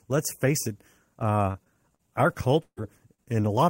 let's face it, uh, our culture in a lot